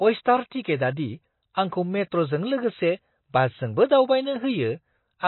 अइस्टार टिकेटआ दि आंखौ मेट्र'जों लोगोसे बासजोंबो दावबायनो होयो